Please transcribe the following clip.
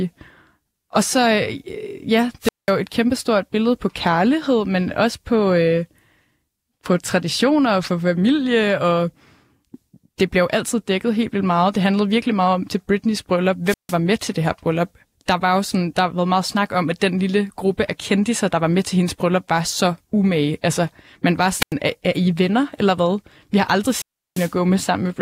Og så, øh, ja, jo et kæmpestort billede på kærlighed, men også på, øh, på traditioner og for familie og det blev jo altid dækket helt vildt meget. Det handlede virkelig meget om til Britneys bryllup, hvem med til det her bryllup. Der var jo sådan, der har været meget snak om, at den lille gruppe af kendiser, der var med til hendes bryllup, var så umage. Altså, man var sådan, er, er I venner eller hvad? Vi har aldrig Gomez sammen med